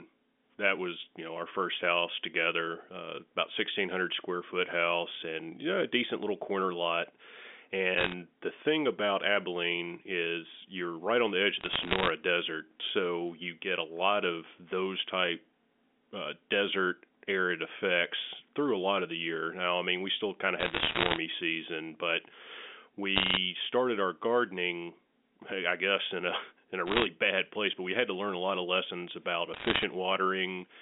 that was you know our first house together, uh, about sixteen hundred square foot house, and a decent little corner lot. And the thing about Abilene is you're right on the edge of the Sonora Desert, so you get a lot of those type uh, desert arid effects through a lot of the year. Now, I mean, we still kind of had the stormy season, but we started our gardening, I guess, in a in a really bad place, but we had to learn a lot of lessons about efficient watering